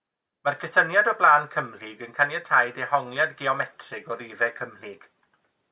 Mae'r cysyniad o blân cymhlyg yn caniatáu dehongliad geometrig o rifau cymhlyg.